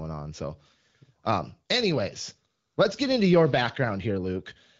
on. So, um, anyways, let's get into your background here, Luke.